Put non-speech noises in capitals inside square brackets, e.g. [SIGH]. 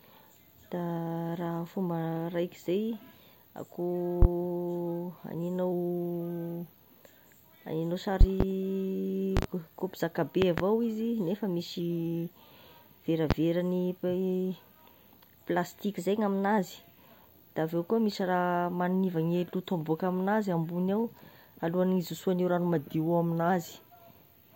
da raha fomba raiky zay akoa [HESITATION] haninao sary [HESITATION] kaopikaopy zakabe avao izy nefa misy [HESITATION] veravera gny [HESITATION] plastiky zay gn'aminazy, da avy eo koa misy raha manivagne loto miboaka aminazy ambony ao alohany hizosoagne rano madio aminazy,